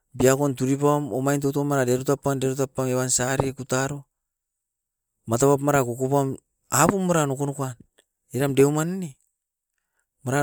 biakon turipam omain totoma diarut apan, diarut apan evan sare kutaro, mataup mara kukupam apum mara nokonoko wan, eram deuman ne. Maran